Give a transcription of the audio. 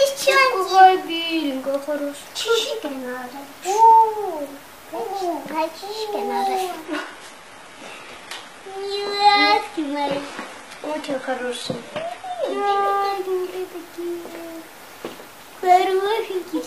еще один. Какая беленькая, хорошая. Чички надо. О, мальчишки надо. Милашки мои. Очень хорошие. Маленькие такие.